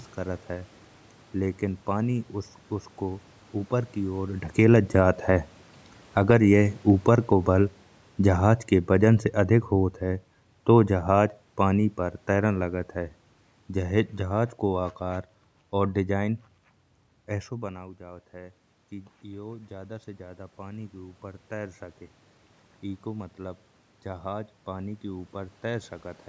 करत है। लेकिन पानी उसको ऊपर की ओर धकेलत जात है। अगर यह ऊपर को बल जहाज के वजन से जादा होत है तो जहाज पानी पर तैरन लागत है। जहाज दो आकार और डिजाइन ऐसो बनाओ जात है। कि यो जादा से जादा पानी की ऊपर तैर सके इको मतलब जहाज पानी के ऊपर तैर सकत